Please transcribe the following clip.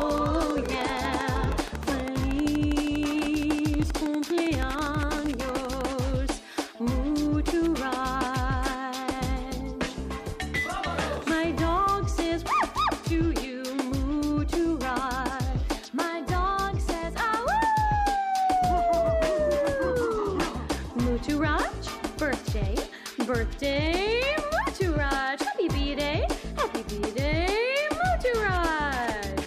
Muthuraj. Birthday, birthday, Muthuraj. Happy birthday, happy birthday, Muthuraj.